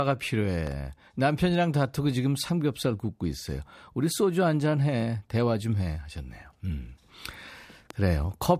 필요해. 남편이랑 다투고 지금 삼겹살 굽고 있어요. 우리 소주 한잔 해. 대화 좀 해. 하셨네요. 음. 그래요.